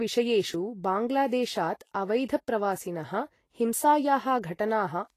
बाङ्गलादेशात् अवैधप्रवासिनः, हिंसायाः घटनाः,